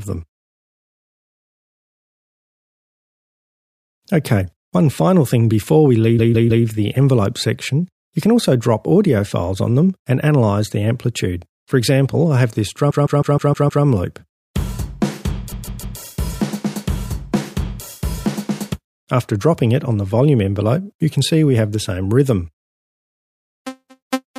them. Okay, one final thing before we leave the envelope section, you can also drop audio files on them and analyse the amplitude. For example, I have this drum loop. After dropping it on the volume envelope, you can see we have the same rhythm.